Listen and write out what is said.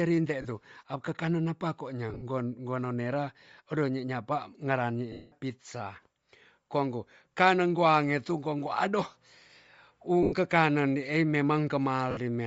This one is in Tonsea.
rinte tu ap kekanen apa konya guono nera odo nyinyapa ngarani pitza. kuan go kanen guange tu kong go ado un kekanen yeei memang kemaren